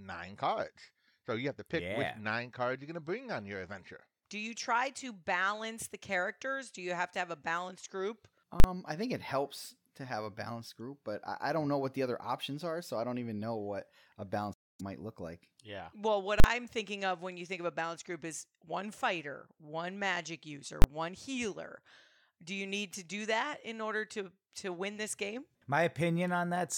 nine cards. So you have to pick yeah. which nine cards you're going to bring on your adventure. Do you try to balance the characters? Do you have to have a balanced group? Um, I think it helps to have a balanced group, but I, I don't know what the other options are, so I don't even know what a balanced might look like. Yeah. Well, what I'm thinking of when you think of a balanced group is one fighter, one magic user, one healer. Do you need to do that in order to to win this game? My opinion on that,